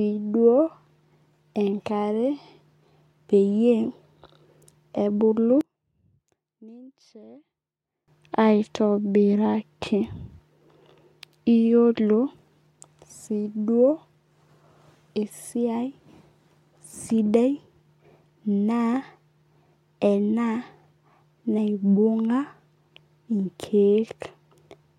siduo enkare peyie ebuku ninche aitobiraki iyolo si duo esiai sidai na ena naibunga nkiek